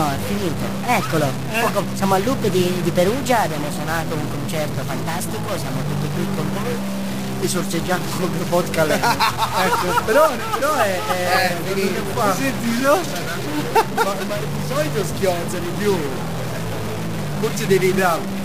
è finito. Eccolo. Eh. Poco... Siamo al loop di, di Perugia, abbiamo suonato un concerto fantastico, siamo tutti qui con voi e sorseggiamo come vodka po' ecco, però, però è, è, è non è fa. Senti, no? ma, ma di solito schiozza di più. Forse devi bravo